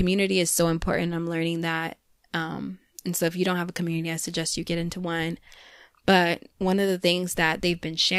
community is so important. I'm learning that um and so if you don't have a community, I suggest you get into one. But one of the things that they've been sharing